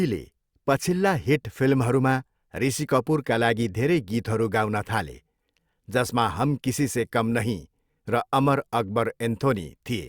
पछिल्ला हिट फिल्महरूमा ऋषि कपूरका लागि धेरै गीतहरू गाउन थाले, जसमा हम किसीसे कम नहीं र अमर अकबर एन्थोनी थिए।